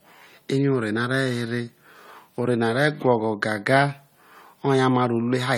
ore nare were ore na re guogho gaga oye ama roru ehaa